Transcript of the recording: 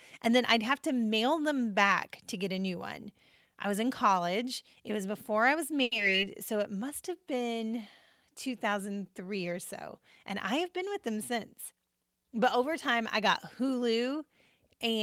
and then I'd have to mail them back to get a new one. I was in college. It was before I was married, so it must have been 2003 or so. And I have been with them since. But over time, I got Hulu